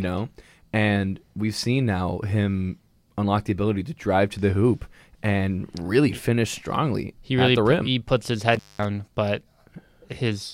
know? And we've seen now him unlock the ability to drive to the hoop and really finish strongly he really at the rim. P- he puts his head down, but his